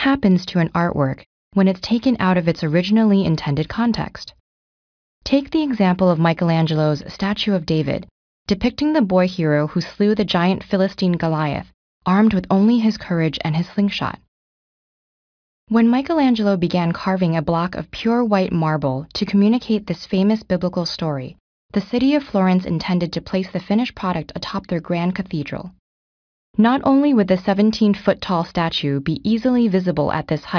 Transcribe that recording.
happens to an artwork when it's taken out of its originally intended context? Take the example of Michelangelo's Statue of David, depicting the boy hero who slew the giant Philistine Goliath, armed with only his courage and his slingshot. When Michelangelo began carving a block of pure white marble to communicate this famous biblical story, the city of Florence intended to place the finished product atop their grand cathedral. Not only would the 17 foot tall statue be easily visible at this